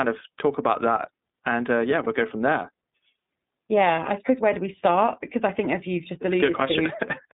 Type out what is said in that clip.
kind of talk about that. And uh, yeah, we'll go from there. Yeah, I suppose where do we start? Because I think, as you've just That's alluded to,